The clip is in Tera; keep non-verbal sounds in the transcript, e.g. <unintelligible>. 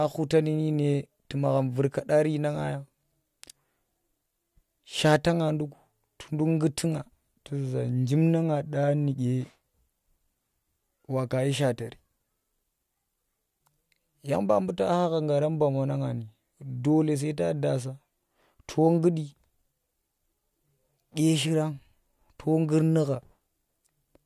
khutan nune tu magham vur kadari na nga ya shaata nga nduku tunduk nggutu tu zu za njim na ngan nduku waka yi shaatari yang ba buta khagha garan bam wanang ni <unintelligible> dole sai da daasa to nggut dye shira to nggut nugha.